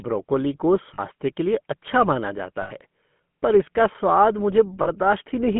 broccoli को स्वास्थ्य के लिए अच्छा माना जाता है पर इसका स्वाद मुझे बर्दाश्त ही नहीं